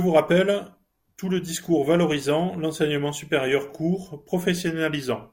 Je vous rappelle tout le discours valorisant l’enseignement supérieur court, professionnalisant.